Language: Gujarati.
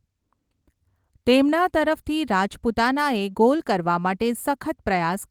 તેમના તરફથી, રાજપૂતાનાએ ગોલ કરવા માટે સખત પ્રયાસ